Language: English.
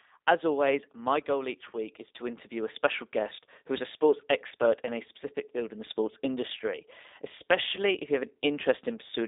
As always, my goal each week is to interview a special guest who is a sports expert in a specific field in the sports industry, especially if you have an interest in pursuing